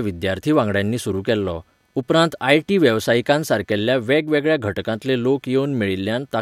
विद्यार्थी वांगड्यांनी सुरू केल्लो, उपरांत आयटी वेवसायिकांसारकेल्ल्या वेगवेगळ्या घटकांतले लोक येवन मेळिल्ल्यान